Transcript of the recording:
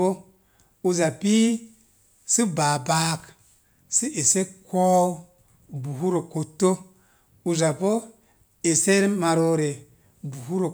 bo, uza pii sə baa báák sə ese ko̱o̱u buhuro kotto, uza bo ese marore buhuro